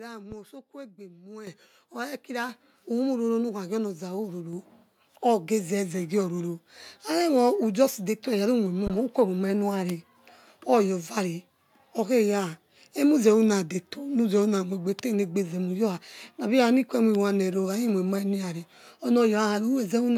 utosko ege egbe mue okherere kirg khumyi varonekhs gromozavororo ogezeze giorono are moujsci detor winoimare narave oygovave okheyou ha cam izerunade tor mizerung moibetnetou negbeze moi ly on the nabi your ana iquae moi, one naira wawa imoi emare niyokhare onoya oriyor ha muzebu